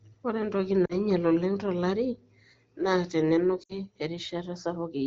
ore entoki naing'ial oleng to lari naa tenenuki erishata sapuk e